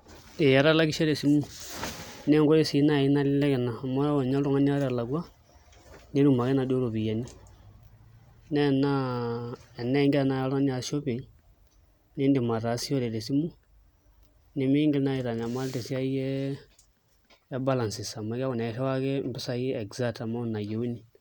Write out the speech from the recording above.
Ee atalakishe tesimu naa enkoitoi sii naai nalelek ina amu ore ninye oltung'ani ata elakua netum ake inaduo ropiyiani naa enaa enetii tanakata oltung'ani aas shopping niidim ataasishore tesimu nemiingil naai aitanyamal tesiai e balances amu eeku naa irriwaki impisai exact amount nayieuni,